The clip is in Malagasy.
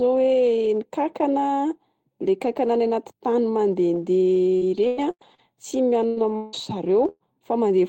zao oe ny kakana le kakana any anaty tany mandende reny a tsy manana zareo fa mande